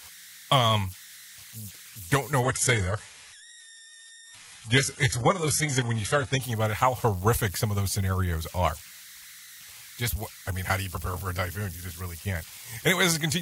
um, don't know what to say there. Just it's one of those things that when you start thinking about it, how horrific some of those scenarios are. Just what I mean, how do you prepare for a typhoon? You just really can't. Anyways, let's continue